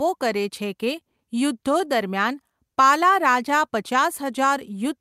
કરે છે કે યુદ્ધો દરમિયાન, પાલા રાજા પચાસ હજાર યુદ્ધ